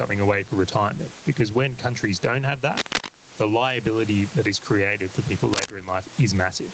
something away for retirement because when countries don't have that, the liability that is created for people later in life is massive.